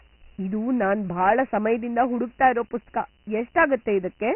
ಇದು ನಾನ್ ಭಾಳ ಸಮಯ್ದಿಂದ ಹುಡುಕ್ತಾ ಇರೋ ಪುಸ್ತಕ. ಎಷ್ಟಾಗತ್ತೆ ಇದಕ್ಕೆ?